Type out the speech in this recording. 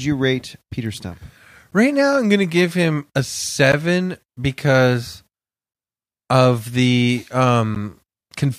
you rate Peter Stumpp? Right now, I'm going to give him a 7 because of the um,